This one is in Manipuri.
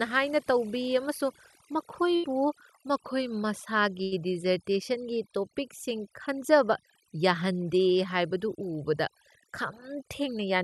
ꯍꯥꯏꯅ ꯇꯧꯕꯤ ꯑꯃꯁꯨꯡ ꯃꯈꯣꯏꯕꯨ ꯃꯈꯣꯏ ꯃꯁꯥꯒꯤ ꯗꯤꯁꯁꯔꯇꯦꯁꯟꯒꯤ ꯇꯣꯄꯤꯛꯁꯤꯡ ꯈꯟꯖꯕ ꯌꯥꯍꯟꯗꯦ ꯍꯥꯏꯕꯗꯨ ꯎꯕꯗ ꯈꯝ ꯊꯦꯡꯅ